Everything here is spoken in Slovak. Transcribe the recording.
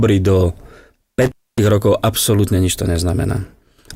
dobrý do rokov, absolútne nič to neznamená.